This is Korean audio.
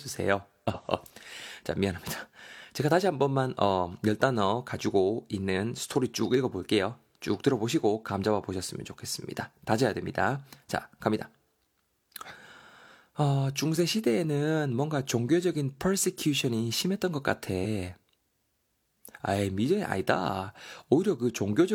보여주세요. 자, 미안합니다. 제가 다시 한 번만, 어, 열단어 가지고 있는 스토리 쭉 읽어볼게요. 쭉 들어보시고 감 잡아 보셨으면 좋겠습니다. 다져야 됩니다. 자, 갑니다. 어, 중세 시대에는 뭔가 종교적인 persecution이 심했던 것 같아. 아예 미전이 아니다. 오히려 그 종교적인